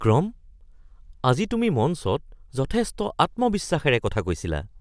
বিক্ৰম! আজি তুমি মঞ্চত যথেষ্ট আত্মবিশ্বাসৰে কথা কৈছিলা!